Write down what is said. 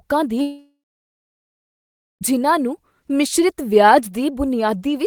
ਲੋਕਾਂ ਦੀ ਜਿਨ੍ਹਾਂ ਨੂੰ ਮਿਸ਼ਰਿਤ ਵਿਆਜ ਦੀ ਬੁਨਿਆਦੀ ਵੀ